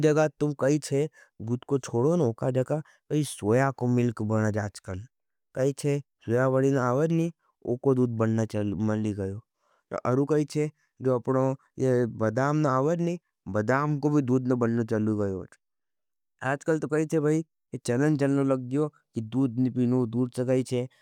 जगाथ तुम कही छे, दूद को छोड़ो न उका जगा, कही सोया को मिल्क बन जाज़ कान। कही छे, सोया वडी न आवज नी, उको दूद बनने चलू गयो। अरू कही छे, बदाम न आवज नी, बदाम को भी दूद न बनने चलू गयो। आजकल तो कही छे, चलन चलन लग जो, दूद न पिनू, दूद सकही छे,